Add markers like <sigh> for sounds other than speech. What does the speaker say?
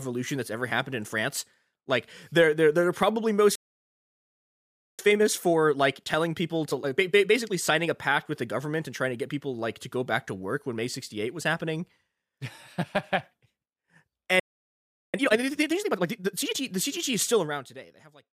revolution that's ever happened in France. Like they're they're they're probably most famous for like telling people to like ba- basically signing a pact with the government and trying to get people like to go back to work when May sixty eight was happening. <laughs> and you know, and the, the, the about like the, the, CGT, the CGT is still around today. They have like